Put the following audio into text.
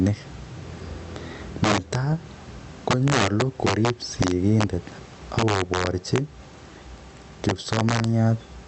netai konyolu korip sikindet akoporchi kipsomaniat